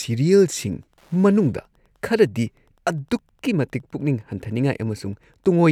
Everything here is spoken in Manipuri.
ꯁꯤꯔꯤꯌꯦꯜꯁꯤꯡ ꯃꯅꯨꯡꯗ ꯈꯔꯗꯤ ꯑꯗꯨꯛꯀꯤ ꯃꯇꯤꯛ ꯄꯨꯛꯅꯤꯡ ꯍꯟꯊꯅꯤꯉꯥꯏ ꯑꯃꯁꯨꯡ ꯇꯨꯡꯑꯣꯏꯅꯩ